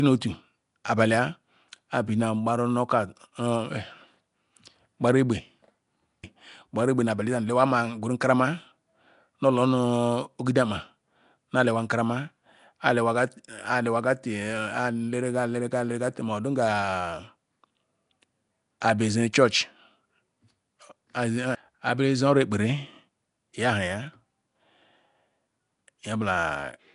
nu otu ayi bido gba knockout gbara egbe ni abali izuam liwama gweme nkiwama noh oloh nu agidama na aliwa nkawama aliwaga aliwaga bii odu nga beze church ayi banu ozeh oro ekpere nyahiaya nyeobula